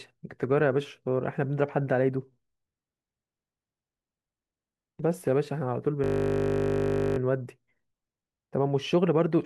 التجاره يا باشا شطار احنا بنضرب حد على ايده بس يا باشا احنا على طول بنودي تمام والشغل برضو